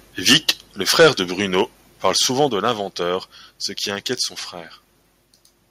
Vick, le frère de Bruno, parle souvent de l'Inventeur, ce qui inquiète son frère.